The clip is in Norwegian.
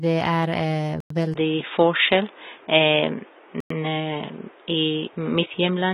det er veldig forskjell i mitt hjemlandet